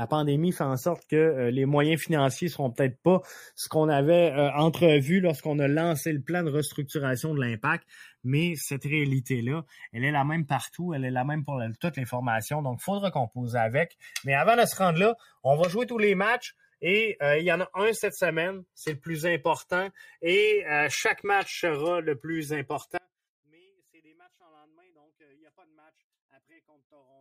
la pandémie fait en sorte que euh, les moyens financiers seront peut-être pas ce qu'on avait euh, entrevu lorsqu'on a lancé le plan de restructuration de l'impact, mais cette réalité-là, elle est la même partout, elle est la même pour toutes les formations, donc faudra composer avec. Mais avant de se rendre là, on va jouer tous les matchs. Et euh, il y en a un cette semaine, c'est le plus important. Et chaque match sera le plus important, Toronto,